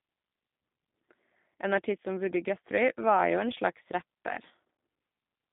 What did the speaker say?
En artist som Woody Guthrie var jo en slags rapper.